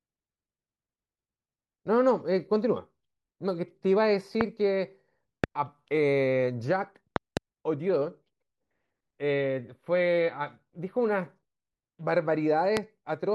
no, no, no, eh, continúa. No, que te iba a decir que a- eh, Jacques Odiot eh, fue, a- dijo unas barbaridades atroces